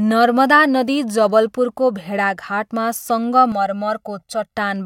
नर्मदा नदी जबलपुरको भेडाघाटमा सङ्गमरमरको चट्टानबाट